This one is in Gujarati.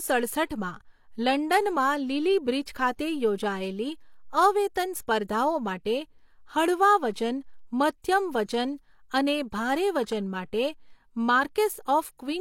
સડસઠમાં લંડનના લિલી બ્રિજ ખાતે યોજાયેલી અવેતન સ્પર્ધાઓ માટે હળવા વજન, મધ્યમ વજન અને ભારે વજન માટે માર્કેસ્સ ઑફ